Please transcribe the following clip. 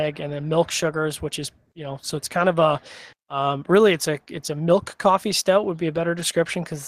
and then milk sugars, which is you know, so it's kind of a um, really it's a it's a milk coffee stout would be a better description because it's